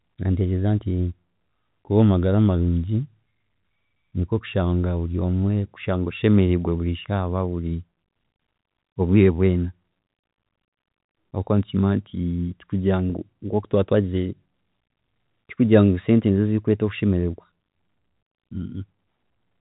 Ninteekyereza nti kuba omu magara marungi ninkokushanga obumwe oshemeriirwe buri shaaha oba buri obwiire bwoona, habwokuba nitukimanya nti tikugira ngu twagizire, tikugira ngu sente nizo zirikureeta okushemererwa,